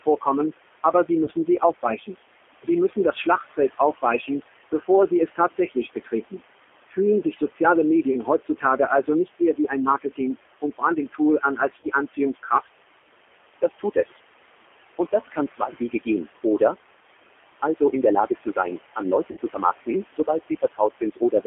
vorkommen, aber Sie müssen sie aufweichen. Sie müssen das Schlachtfeld aufweichen, bevor sie es tatsächlich betreten. Fühlen sich soziale Medien heutzutage also nicht eher wie ein Marketing- und Branding-Tool an als wie Anziehungskraft? Das tut es. Und das kann zwei Wege gehen, oder? Also in der Lage zu sein, an Leute zu vermarkten, sobald sie vertraut sind oder